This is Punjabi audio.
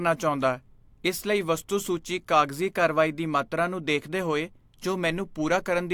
ਚਾਹੁੰਦਾ, ਇਸ ਲਈ ਵਸਤੂ ਸੂਚੀ ਕਾਗਜ਼ੀ ਕਾਰਵਾਈ ਦੀ ਮਾਤਰਾ ਨੂੰ ਦੇਖਦੇ ਹੋਏ ਜੋ ਮੈਨੂੰ ਪੂਰਾ ਕਰਨ ਦੀ